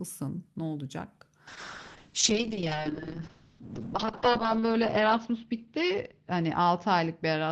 ısın. Ne olacak? Şeydi yani. Hatta ben böyle Erasmus bitti. Hani 6 aylık bir